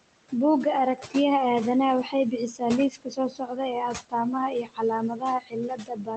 Bugga Aragtiyaha Aadanaha waxay bixisaa liiska soo socda ee astaamaha iyo calaamadaha cillada Bangstadka.